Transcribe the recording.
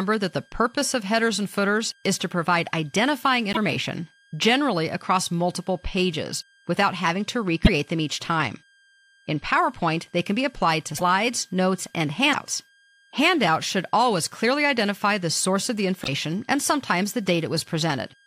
that the purpose of headers and footers is to provide identifying information, generally across multiple pages, without having to recreate them each time. In PowerPoint, they can be applied to slides, notes, and handouts, Handouts should always clearly identify the source of the information and sometimes the date it was presented.